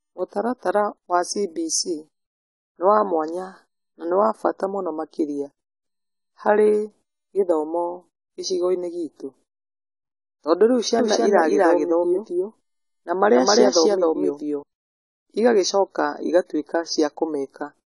Mũtaratara wa CBC nĩ wa mwanya, na nĩ wabata mũno makĩria, harĩ gĩthomo gĩcigo-inĩ gitũ, tondũ rĩu ciana iragĩthomithio, na marĩa ciathomithio, igagĩcoka igatuĩka cia kũmeka,